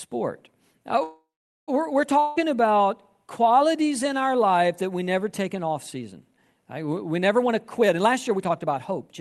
sport. Uh, we're, we're talking about qualities in our life that we never take an off season. Right? We, we never want to quit. And last year we talked about hope, just